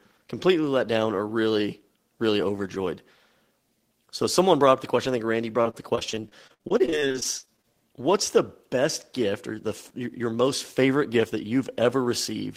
completely let down or really, really overjoyed. So someone brought up the question. I think Randy brought up the question. What is what's the best gift or the your most favorite gift that you've ever received?